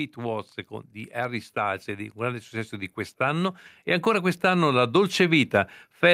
It Was con, di Harry Styles, di, un grande successo di quest'anno. E ancora quest'anno La Dolce Vita, Fedez,